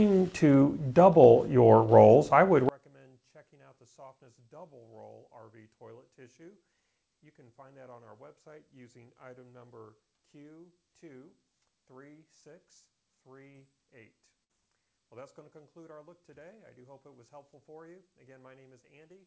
to double your rolls, I would recommend checking out the Softness Double Roll RV Toilet Tissue. You can find that on our website using item number Q23638. Well, that's going to conclude our look today. I do hope it was helpful for you. Again, my name is Andy.